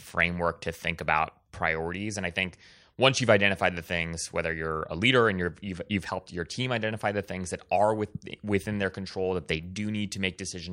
framework to think about priorities. And I think once you've identified the things, whether you're a leader and you have you've helped your team identify the things that are with, within their control that they do need to make decisions